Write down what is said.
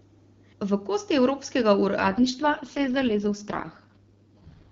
V kosti evropskega uradništva se je zalezel strah.